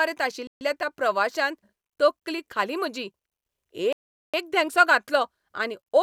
मारीत आशिल्ल्या त्या प्रवाशान तकली खाली म्हजी. एक धेंगसो घातलो आनी